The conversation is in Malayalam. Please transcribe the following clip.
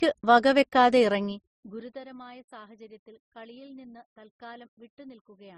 വകവെക്കാതെയിറങ്ങി ഗുരുതരമായ സാഹചര്യത്തിൽ കളിയിൽ നിന്നു തൽക്കാലം വിട്ടുനിൽക്കുകയാണ്